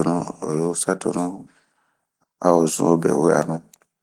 oyi osɛtonu,a ozun obe weanu